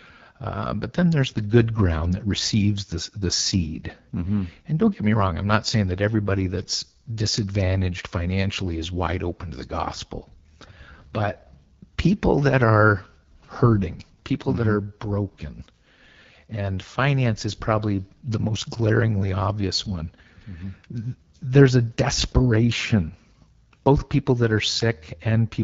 Uh, but then there's the good ground that receives the, the seed. Mm-hmm. And don't get me wrong, I'm not saying that everybody that's disadvantaged financially is wide open to the gospel. But people that are hurting, people mm-hmm. that are broken. And finance is probably the most glaringly obvious one. Mm-hmm. There's a desperation, both people that are sick and people